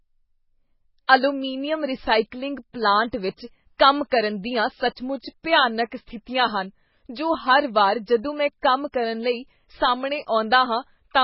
aluminium recycling plant ਵਿੱਚ ਕੰਮ ਕਰਨ ਦੀਆਂ ਸੱਚਮੁੱਚ ਭਿਆਨਕ ਸਥਿਤੀਆਂ ਹਨ ਜੋ ਹਰ ਵਾਰ ਜਦੋਂ ਮੈਂ ਕੰਮ ਕਰਨ ਲਈ ਸਾਹਮਣੇ ਆਉਂਦਾ ਹਾਂ ਤਾਂ